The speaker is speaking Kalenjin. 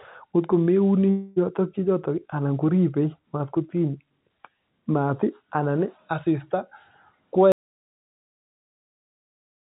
chichotok